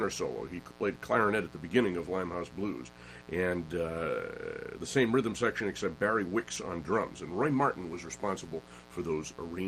solo. He played clarinet at the beginning of Limehouse Blues, and uh, the same rhythm section except Barry Wicks on drums. And Roy Martin was responsible for those